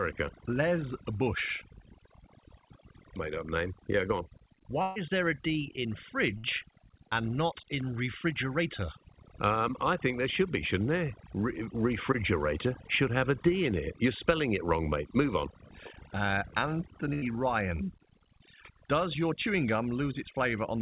Erica. Les Bush. Made up name. Yeah, go on. Why is there a D in fridge and not in refrigerator? Um, I think there should be, shouldn't there? Re- refrigerator should have a D in it. You're spelling it wrong, mate. Move on. Uh, Anthony Ryan. Does your chewing gum lose its flavour on